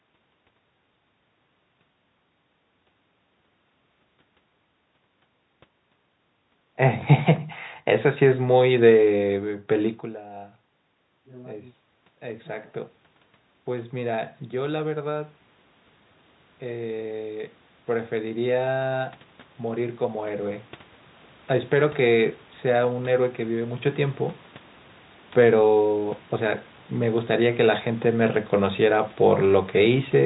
Eso sí es muy de película. De Batman. Es, exacto. Pues mira, yo la verdad eh, preferiría morir como héroe. Espero que sea un héroe que vive mucho tiempo, pero, o sea, me gustaría que la gente me reconociera por lo que hice,